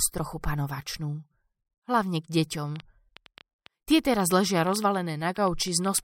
trochu panovačnú. Hlavne k deťom. Tie teraz ležia rozvalené na gauči s nosmi